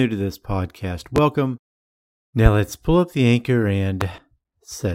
new to this podcast, welcome. Now let's pull up the anchor and set